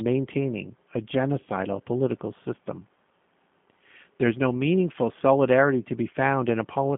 maintaining a genocidal political system. There's no meaningful solidarity to be found in a politics